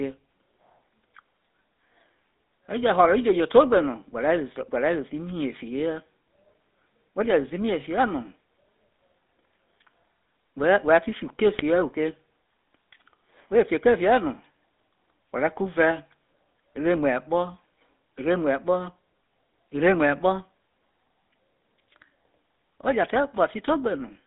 the eje horo uje ye te ogbe no wore woze woze ini ye fiye no were ti fi uke fi ye no who re kei uve ore muo ekpo oremuo ekpo ore muo ekpo oje te kpo ti te ogbe no.